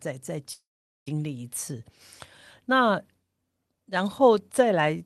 再再经历一次。那然后再来，